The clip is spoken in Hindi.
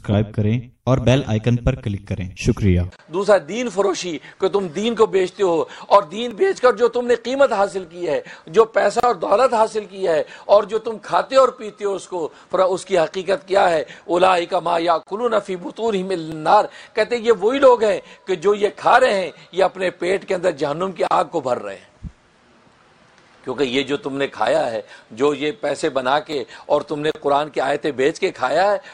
सब्सक्राइब करें और बेल आइकन पर क्लिक करें शुक्रिया दूसरा दीन फरोशी को तुम दीन को बेचते हो और दीन बेचकर जो तुमने कीमत हासिल की है जो पैसा और दौलत हासिल की है और जो तुम खाते और पीते हो उसको फिर उसकी हकीकत क्या है ओलाई का मा याकुलू नफ़ी बतूर ही मिलनार कहते ये वही लोग हैं कि जो ये खा रहे हैं ये अपने पेट के अंदर जहनुम की आग को भर रहे हैं क्योंकि ये जो तुमने खाया है जो ये पैसे बना के और तुमने कुरान की आयतें बेच के खाया है